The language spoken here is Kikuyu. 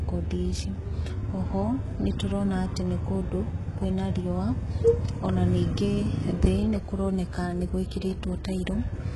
rekondi ici. Oho nĩ tũrona atĩ nĩ kũndũ kwĩna riũa ona nĩngĩ thĩĩ nĩ kũroneka gwĩkĩrĩtwo tairo